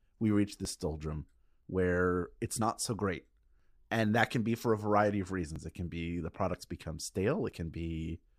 we reach this doldrum where it's not so great. And that can be for a variety of reasons. It can be the products become stale, it can be